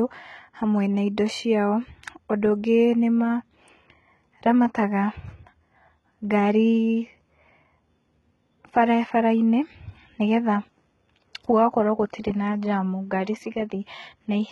hamwe na indo ciao. Ũndũ ũngĩ nĩ maramataga ngari barabara-inĩ, nĩgetha gũgakorwo gũtirĩ na jamu. Ngari cigathiĩ na